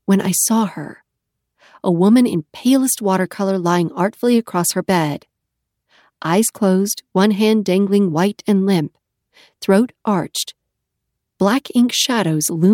When I saw her, a woman in palest watercolor lying artfully across her bed, eyes closed, one hand dangling white and limp, throat arched, black ink shadows looming